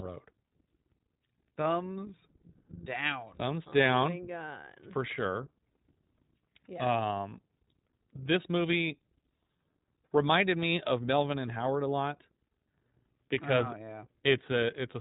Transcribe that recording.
road. Thumbs down. Thumbs down. Oh my god. For sure. Yeah. Um, this movie reminded me of Melvin and Howard a lot because oh, yeah. it's a it's a